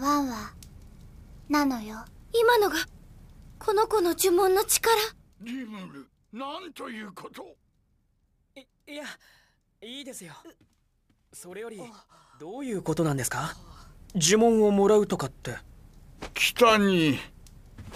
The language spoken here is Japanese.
ワンはなのよ今のがこの子の呪文の力リムルなんということいいやいいですよそれよりどういうことなんですか呪文をもらうとかって北に